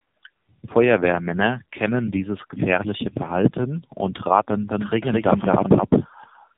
Feuerwehrmänner kennen dieses gefährliche Verhalten und raten dringend davon ab.